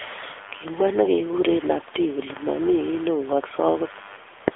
Kimwa nekeguure Namdi kole :Momii kiy neung'akse agoi